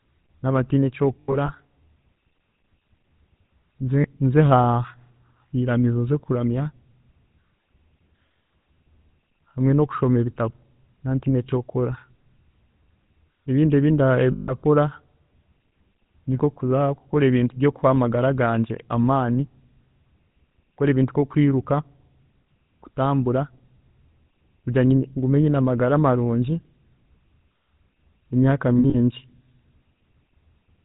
naaba ntiine kyokukora, nze- nze ha ahiiramizo nze kuramya hamwe nokushoma ebitabo naaba ntiine byokukora. Ebindi ebi ndakora ninkokuza kukora ebintu ebiraha amagara gangye amaani, kukora ebintu nk'okwiiruka, kutambura, kugira ngu ngume nyine amagara marungi emyaaka mingi.